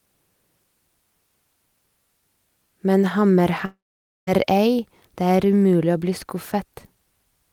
Men hammerhai eller ei - det er umulig å bli skuffet.